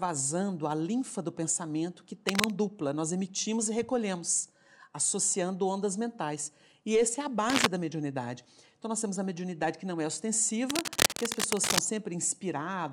extravasando a linfa do pensamento que tem mão dupla. Nós emitimos e recolhemos, associando ondas mentais. E essa é a base da mediunidade. Então nós temos a mediunidade que não é ostensiva, que as pessoas estão sempre inspiradas,